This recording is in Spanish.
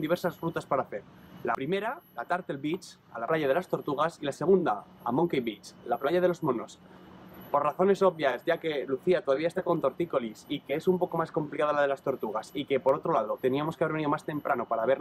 diversas rutas para hacer. La primera, la Turtle Beach, a la playa de las tortugas, y la segunda, a Monkey Beach, la playa de los monos. Por razones obvias, ya que Lucía todavía está con tortícolis y que es un poco más complicada la de las tortugas y que por otro lado teníamos que haber venido más temprano para